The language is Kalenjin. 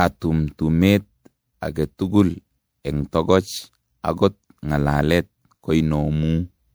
Katumtumet aketugul eng' togoch akot ng'alalet koinomuu